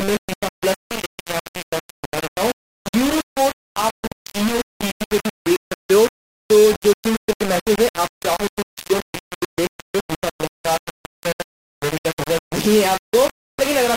में FIFA plus में लेकिन यहां पे मैं एक और चीज बता देता हूं यूरो स्पोर्ट्स आप जियो टीवी में भी देख सकते हो सो जो किंग्स कप के मैचेस है आप चाहो तो जियो टीवी में भी देख सकते हो फीफा प्लस का सब्सक्रिप्शन लेने का जरूरत नहीं है आपको लेकिन अगर